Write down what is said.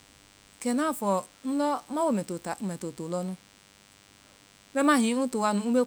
kɛna a fɔ ndɔ ma woo mbɛ to tolɔ nu. bɛimaa hiŋi ŋ toa nu, mbee